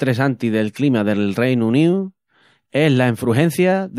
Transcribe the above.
entressanti del clima del Reinu Uníu es la enfrujencia